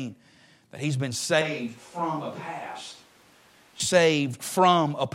that he's been saved from a past. Saved from a